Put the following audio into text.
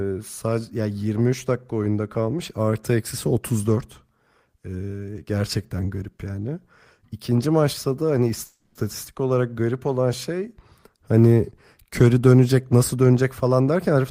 sadece yani 23 dakika oyunda kalmış. Artı eksisi 34. Ee, gerçekten garip yani. İkinci maçta da hani istatistik olarak garip olan şey hani Curry dönecek nasıl dönecek falan derken herif